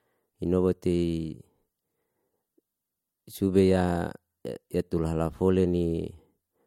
inoboti subeya ye tulala foli ni